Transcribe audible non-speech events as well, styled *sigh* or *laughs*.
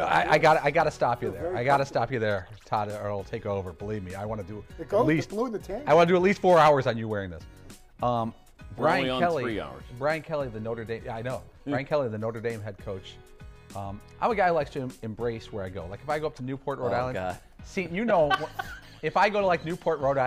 I, I got I got to stop you there. I got to stop you there, Todd, or I'll take over. Believe me, I want to do at least I want to do at least four hours on you wearing this. Um, Brian Kelly, Brian Kelly, the Notre Dame. I know hmm. Brian Kelly, the Notre Dame head coach, um, I'm a guy who likes to embrace where I go. Like if I go up to Newport, Rhode oh, Island, God. see, you know, *laughs* if I go to like Newport, Rhode